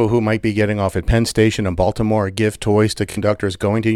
who might be getting off at Penn Station in Baltimore give toys to conductors going to